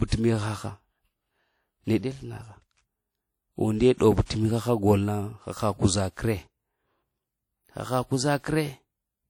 t mihaha neɗe slnaha unde ɗobt mihaha golna haha kuza hre haha kuza kre.